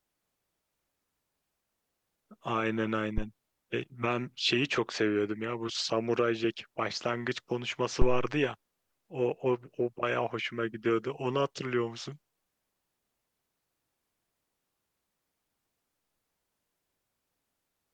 Aynen aynen. E, ben şeyi çok seviyordum ya bu Samuray Jack başlangıç konuşması vardı ya. O o o bayağı hoşuma gidiyordu. Onu hatırlıyor musun?